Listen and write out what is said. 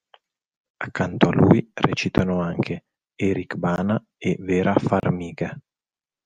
Accanto a lui recitano anche Eric Bana e Vera Farmiga.